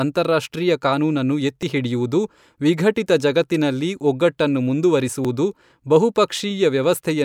ಅಂತಾರಾಷ್ಟ್ರೀಯ ಕಾನೂನನ್ನು ಎತ್ತಿಹಿಡಿಯುವುದು ವಿಘಟಿತ ಜಗತ್ತಿನಲ್ಲಿ ಒಗ್ಗಟ್ಟನ್ನು ಮುಂದುವರಿಸುವುದು ಬಹುಪಕ್ಷೀಯ ವ್ಯವಸ್ಥೆಯನ್ನು